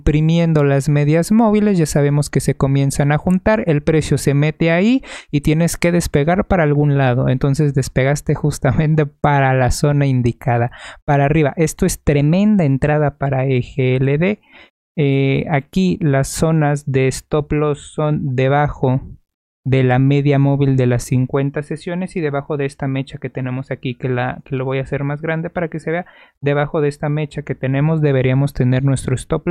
comprimiendo las medias móviles, ya sabemos que se comienzan a juntar, el precio se mete ahí y tienes que despegar para algún lado, entonces despegaste justamente para la zona indicada, para arriba, esto es tremenda entrada para EGLD eh, aquí las zonas de stop loss son debajo de la media móvil de las 50 sesiones y debajo de esta mecha que tenemos aquí que, la, que lo voy a hacer más grande para que se vea debajo de esta mecha que tenemos deberíamos tener nuestro stop